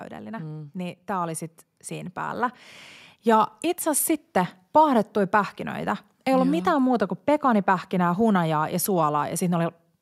täydellinen. Mm. Niin tämä oli sitten siinä päällä. Ja itse asiassa sitten paahdettui pähkinöitä. Ei ollut Joo. mitään muuta kuin pekanipähkinää, hunajaa ja suolaa ja sitten oli